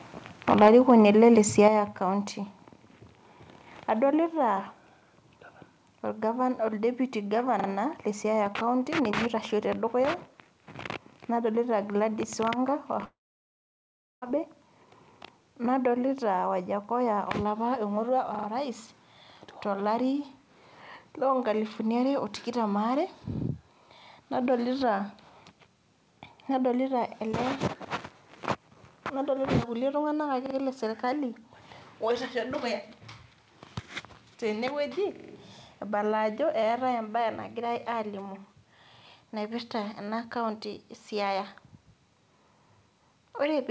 le siaya county . Adolita olgavanai, oldeputy lesiaya county ninye oitasho tedukuya , nadolita gladys wanga bay , nadolita wajakoya olapa oingorua orais tolari loonkaliuni are otikitam waare ,nadolita irkulie tunganak ake lesirkali oitashe tedukuya tenewueji ibala ajo eetae embae nagirae alimu naipirta enacounty esiaya . Ore